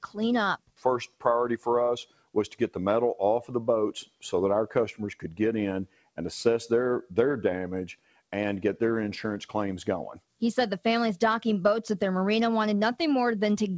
clean up. First priority for us was to get the metal off of the boats so that our customers could get in and assess their, their damage and get their insurance claims going. He said the families docking boats at their marina wanted nothing more than to